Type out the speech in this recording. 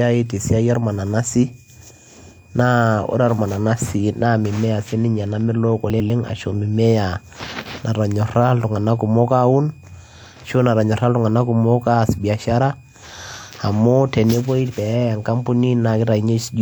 siai ornanasi naa mimea namelok netonyora si ilntunganak kumok as biashara neyaa enkambuni nitayuu j